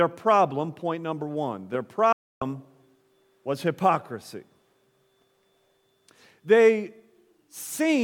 problem, point number one. Their problem was hypocrisy. They seem